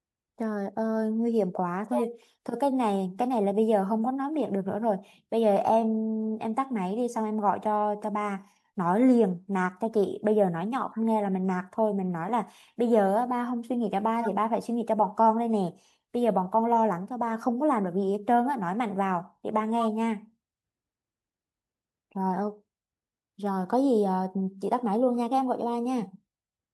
Trời ơi, nguy hiểm quá thôi. Thôi cái này, cái này là bây giờ không có nói miệng được nữa rồi. Bây giờ em em tắt máy đi xong em gọi cho cho ba nói liền nạt cho chị. Bây giờ nói nhỏ không nghe là mình nạt thôi, mình nói là bây giờ á, ba không suy nghĩ cho ba thì ba phải suy nghĩ cho bọn con đây nè. Bây giờ bọn con lo lắng cho ba không có làm được gì hết trơn á, nói mạnh vào để ba nghe nha. Rồi ok. Rồi có gì ờ, chị tắt máy luôn nha, các em gọi cho ba nha.